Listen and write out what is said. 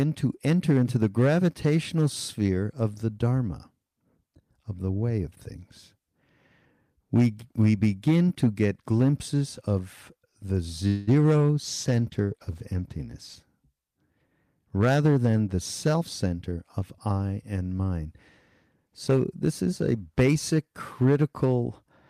to enter into the gravitational sphere of the Dharma, of the way of things. We, we begin to get glimpses of the zero center of emptiness rather than the self center of I and mine. So, this is a basic critical